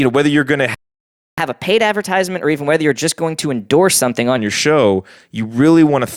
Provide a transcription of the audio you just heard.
know, whether you're going to have a paid advertisement or even whether you're just going to endorse something on your show, you really want to